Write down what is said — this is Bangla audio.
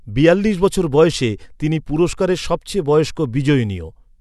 বিয়াল্লিশ বছর বয়সে, তিনি পুরস্কারের সবচেয়ে বয়স্ক বিজয়িনীও।